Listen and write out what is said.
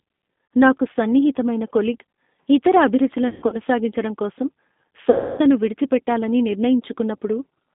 నాకు సన్నిహితమైన కొలీగ్ ఇతర అభిరుచులను కొనసాగించడం కోసం సంస్థను విడిచిపెట్టాలని నిర్ణయించుకున్నప్పుడు